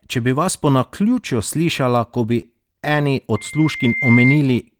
če bi vas po naključju slišala, ko bi eni od služkinj omenili,